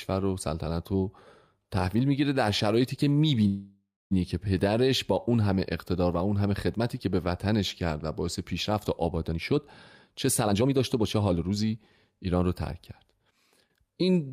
و سلطنت رو تحویل میگیره در شرایطی که میبینه که پدرش با اون همه اقتدار و اون همه خدمتی که به وطنش کرد و باعث پیشرفت و آبادانی شد چه سرانجامی داشت و با چه حال روزی ایران رو ترک کرد این